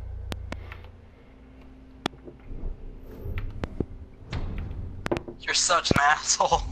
You're such an asshole.